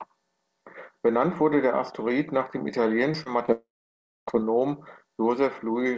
Benannt wurde der Asteroid nach dem italienischen Mathematiker Astronomen Joseph Louis